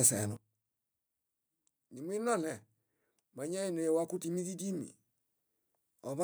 Nimuinoɭẽ, máñaene waku timi źídimi,